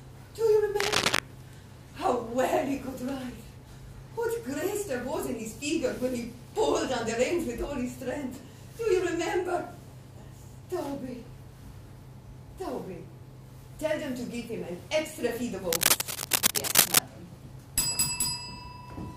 Do you remember how well he could ride? What grace there was in his figure when he pulled on the reins with all his strength. Do you remember? Toby, Toby, tell them to give him an extra feed of oats. Yes, madam.